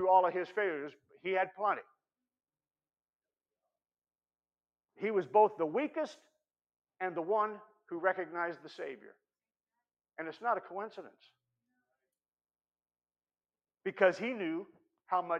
all of his failures, he had plenty. He was both the weakest and the one who recognized the Savior. And it's not a coincidence. Because he knew how much